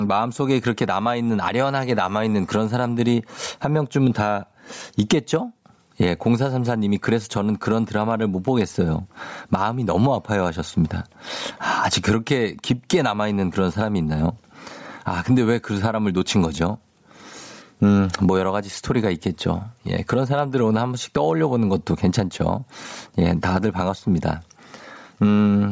마음속에 그렇게 남아있는 아련하게 남아있는 그런 사람들이 한 명쯤은 다 있겠죠? 예, 0434님이 그래서 저는 그런 드라마를 못 보겠어요. 마음이 너무 아파요 하셨습니다. 아직 그렇게 깊게 남아있는 그런 사람이 있나요? 아, 근데 왜 그 사람을 놓친 거죠? 음, 뭐 여러 가지 스토리가 있겠죠. 예, 그런 사람들을 오늘 한 번씩 떠올려 보는 것도 괜찮죠. 예, 다들 반갑습니다. 음,